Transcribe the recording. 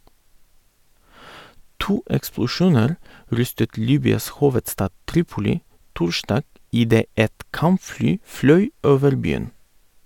To eksplosjoner rystet Libyas hovedstad Tripoli torsdag idet et kampfly fløy over byen.